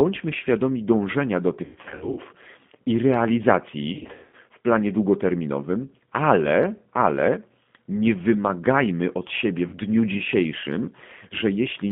bądźmy świadomi dążenia do tych celów i realizacji ich w planie długoterminowym, ale, ale nie wymagajmy od siebie w dniu dzisiejszym, że jeśli